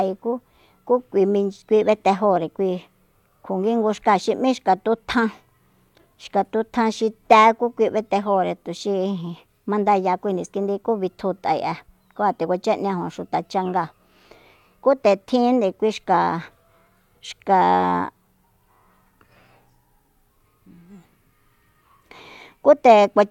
t'ae ku- ku kui b'etejóre kui kjo ki ngu xka xi m'í xka tutjan xa tutjan xi té ku kui b'etejore tuxi ijin mandaya kui niskindí ku bitju t'ae'e ku nde kuacha 'ñajo xuta chang'aa ku nde tjin kui xka- xka ku nde